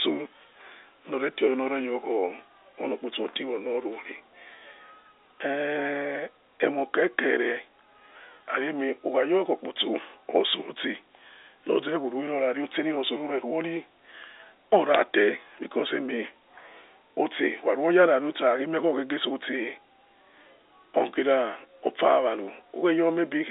lore tio lore yo olookposo tiowo. Ehi emo kekere ugha yo okposo osose lure ruro khari ose ho so lire run ora te because emire tse ukha ruoya khari ose ofawaro ugheyo te maybe